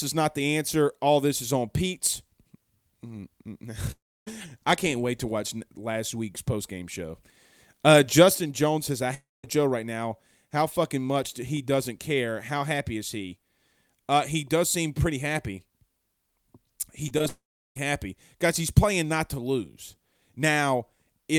is not the answer. All this is on Peetz. I can't wait to watch last week's post game show. Uh, Justin Jones says, I Coach O right now. How fucking much do, he doesn't care. How happy is he? Uh, he does seem pretty happy. He does happy. Guys, he's playing not to lose. Now, if